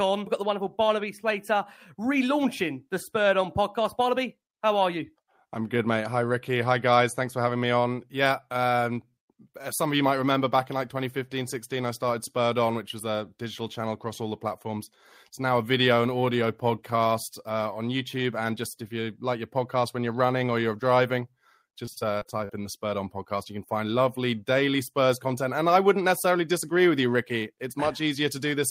on. We've got the wonderful Barnaby Slater relaunching the Spurred On podcast. Barnaby, how are you? I'm good, mate. Hi, Ricky. Hi, guys. Thanks for having me on. Yeah, um, uh, some of you might remember back in like 2015 16 i started spurred on which was a digital channel across all the platforms it's now a video and audio podcast uh, on youtube and just if you like your podcast when you're running or you're driving just uh, type in the spurred on podcast you can find lovely daily spurs content and i wouldn't necessarily disagree with you ricky it's much easier to do this stuff